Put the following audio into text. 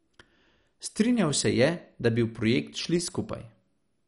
Strinjal se je, da bi v projekt šli skupaj.